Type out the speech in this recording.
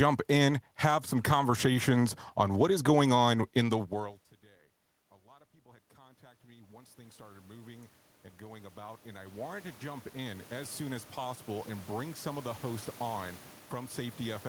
jump in, have some conversations on what is going on in the world today. A lot of people had contacted me once things started moving and going about, and I wanted to jump in as soon as possible and bring some of the hosts on from Safety